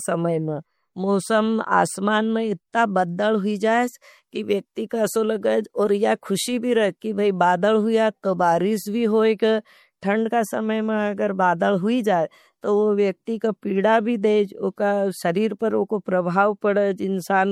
समय में, मोसम आस्मान में इत्ता बद्धल हुई जाएज, कि वेक्ती कासो लगेज। और या खुशी भी रहेज, कि भी बादल हुया तो बारिश भी होईगा। थंड का समय में अगर बादल हुई जाएज, तो वेक्ती का पीड़ा भी देज। उका सरीर पर ऊखो प्रभाव पड़त। इंसान